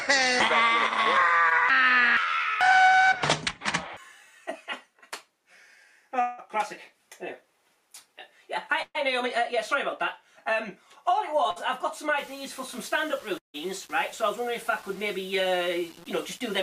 oh, classic. Yeah. Yeah, hi, hi Naomi. Uh, yeah, sorry about that. Um, all it was, I've got some ideas for some stand-up routines, right? So I was wondering if I could maybe, uh, you know, just do them to